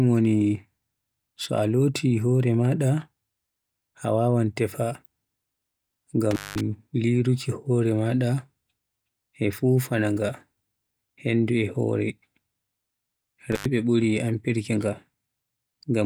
woni so a loti hore maada, a wawan tefa ngam, ngam liruki hore maada e fufunaaga hendu haa yoora. Rewbe buri amfirki nga, ngam